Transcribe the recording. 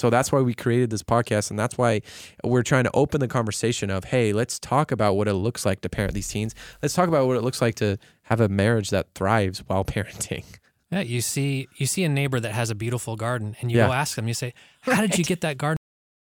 so that's why we created this podcast. And that's why we're trying to open the conversation of, hey, let's talk about what it looks like to parent these teens. Let's talk about what it looks like to have a marriage that thrives while parenting. Yeah, you see, you see a neighbor that has a beautiful garden, and you yeah. go ask them. You say, "How did you get that garden